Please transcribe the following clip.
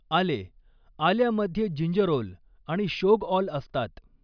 आले आल्यामध्ये जिंजरोल आणि शोगऑल असतात.